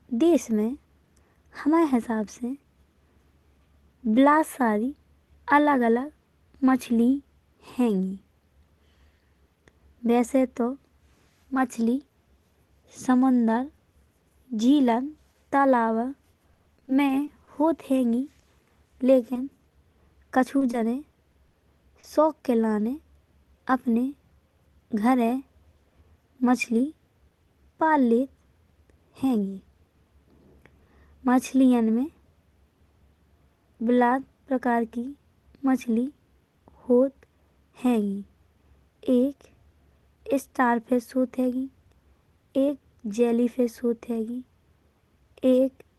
देश में हमाए हिसाब से बिलायत सरी अलग अलग मछली हैंगी। वैसे तो मछली समुदर झीलन तालब में होत हैंगी। लेकिन कुछु जगह शौक के लाने अपने घरे मछली पाल लेत हैंगे। मछलियन में बिलायत प्रकार की मछली होत हैंगी। एक स्टार फिश होत हैंगी एक जैली फिश होत हैंगी। एक